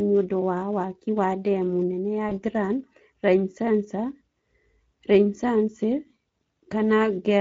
niũndũ wa waki wa demu nene ya Gran Rainissance Renaissance